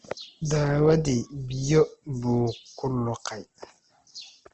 Daawadii biyo buu ku liqay.